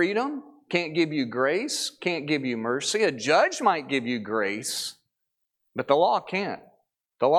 freedom, can't give you grace, can't give you mercy. A judge might give you grace, but the law can't. The law